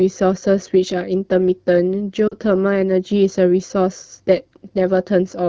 resources which are intermittent geothermal energy is a resource that never turns